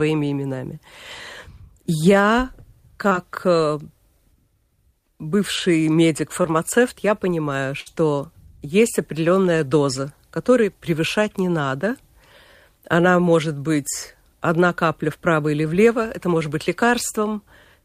своими именами. Я, как э, бывший медик-фармацевт, я понимаю, что есть определенная доза, которой превышать не надо. Она может быть одна капля вправо или влево, это может быть лекарством,